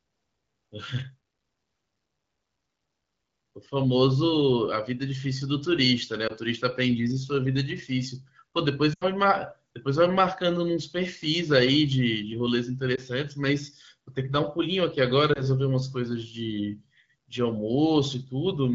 O famoso a vida difícil do turista, né? O turista aprendiz e sua vida difícil. Pô, depois vai me, mar... depois vai me marcando uns perfis aí de, de rolês interessantes, mas vou ter que dar um pulinho aqui agora, resolver umas coisas de, de almoço e tudo,